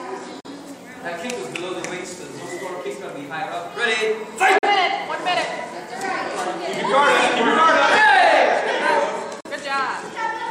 That kick was below the waist, so the goal scorer kick's gonna be higher up. Ready? Fight! minute! One minute! Keep your guard up! Keep your guard up! Hey! Good job.